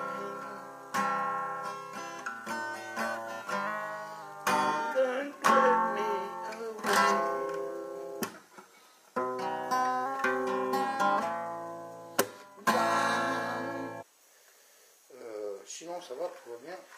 sinon, ça va, tout va bien.